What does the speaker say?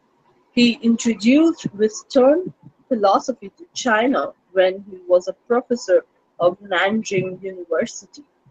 He introduced western philosophy to China when he was a professor of Nanjing University.